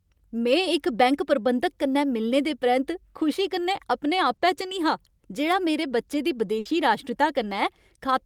में इक बैंक प्रबंधक कन्नै मिलने दे परैंत्त खुशी कन्नै अपने आपै च निं हा जेह्ड़ा मेरे बच्चे दी बदेशी राश्ट्रीता कन्नै खाता